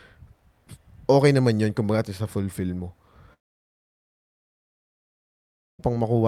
Okay naman 'yun kung kumbaga sa fulfill mo. makuha